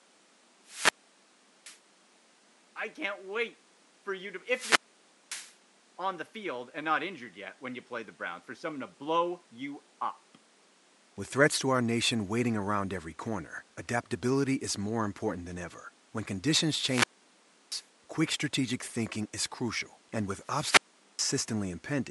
I can't wait for you to, on the field and not injured yet when you play the Browns, for someone to blow you up. With threats to our nation waiting around every corner, adaptability is more important than ever. When conditions quick strategic thinking is crucial. And with consistently impending,